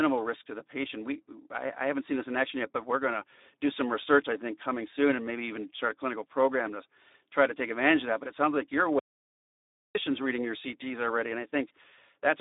risk to the patient. We I, I haven't seen this in action yet, but we're going to do some research, I think, coming soon and maybe even start a clinical program to try to take advantage of that. But it sounds like you're way dietitians reading your CTs already. And I think that's